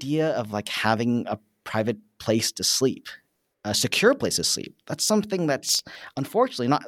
idea of like having a private place to sleep, a secure place to sleep. That's something that's unfortunately not